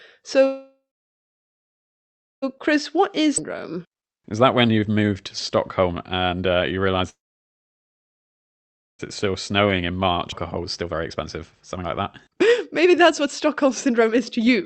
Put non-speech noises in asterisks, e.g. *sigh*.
So, Chris, what is syndrome? Is that when you've moved to Stockholm and uh, you realise it's still snowing in March alcohol is still very expensive? Something like that. *laughs* Maybe that's what Stockholm syndrome is to you.